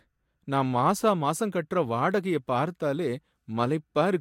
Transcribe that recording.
நான் மாசா மாசம் கட்டுற வாடகைய பார்த்தாலே மலைப்பா இருக்கு.